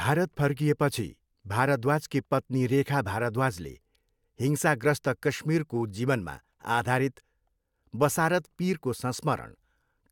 भारत फर्किएपछि भारद्वाजकी पत्नी रेखा भारद्वाजले हिंसाग्रस्त काश्मीरको जीवनमा आधारित बसारत पिरको संस्मरण,